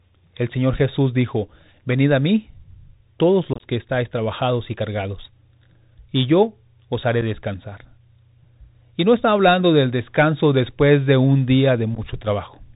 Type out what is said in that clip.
El Señor Jesús dijo, Venid a mí, todos los que estáis trabajados y cargados, y yo os haré descansar. Y no está hablando del descanso después de un día de mucho trabajo.